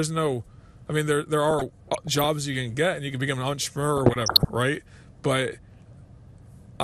There's no. I mean, there there are uh, jobs you can get and you can become an entrepreneur or whatever, right? But